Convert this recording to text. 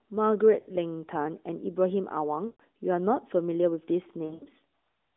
Margaret Leng Tan and Ibrahim Awang YOU Are not familiar with These Names